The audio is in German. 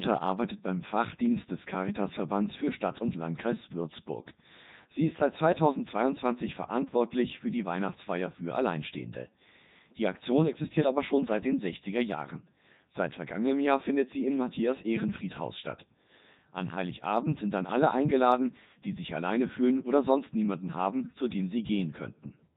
arbeitet beim Fachdienst des Caritasverbands für Stadt und Landkreis Würzburg. Sie ist seit 2022 verantwortlich für die Weihnachtsfeier für Alleinstehende. Die Aktion existiert aber schon seit den 60er Jahren. Seit vergangenem Jahr findet sie im Matthias Ehrenfried Haus statt. An Heiligabend sind dann alle eingeladen, die sich alleine fühlen oder sonst niemanden haben, zu dem sie gehen könnten.